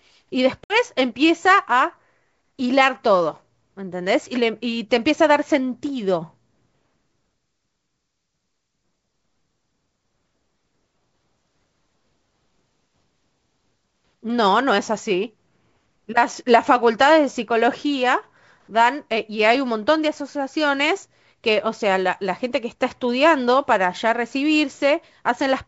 Y después empieza a hilar todo, ¿entendés? Y, le- y te empieza a dar sentido. No, no es así. Las, las facultades de psicología dan, eh, y hay un montón de asociaciones que, o sea, la, la gente que está estudiando para ya recibirse, hacen las